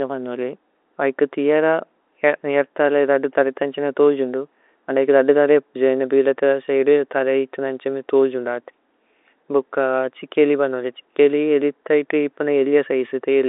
പന്മുലേ। ഐക തിഅര ഏര്ഥലേ രദ ഥല തന്ഛന തോജുന്ദു। അന്ദൈക രദ ഥല ജൈന ബിലത സൈദു ഥല। ഇത്ത തന്ഛന തോജുന്ദു അഥി ഭുക ഛിഖേലി। പന്മുലേ ഛ്ഹിഖേലി ഏലിത്ഥൈതു ഇപുന ഏലിഅ സൈജിത। ഏലിഅ